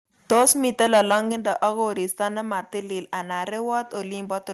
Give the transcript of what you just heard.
Tos miten lolongindo ak koristo nematilil anan rewot olin bo